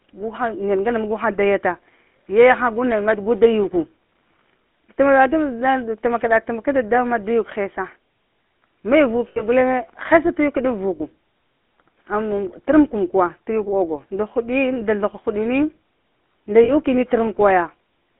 guhaŋ neɗ ŋgana ma gu haŋ da yaffa yaya haŋ gu neɗ ma da yuku tamak t'n tamaka-ɗa tana da damuŋ na da yuk hesa maya vuk guleŋe hesa ta yuk ɗaŋ vuku haŋ tər amkuw-mkwuwa ta yuk ogo nda huɗi nda zləgh huɗini nda yukini tər mkuwa ya